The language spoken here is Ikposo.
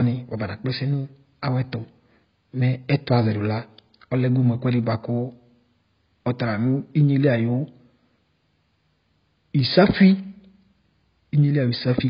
wabana kplɛsɛ nawʋɛtʋ mɛ ɛtʋzɛdʋ la ɔlɛ goo miʋ ɛkʋɛdi kʋ ɔtala wʋ inyeli ayʋ isafʋi inyeliayʋ ʒsafʋi